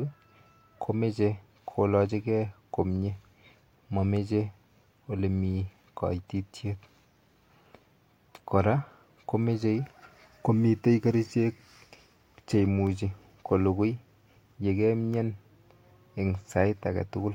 komeche kolochekei komie a mamichei olemii koititiet kora komechei komitei kerichek cheimuchi kolukui yekeimian eng sait aketukul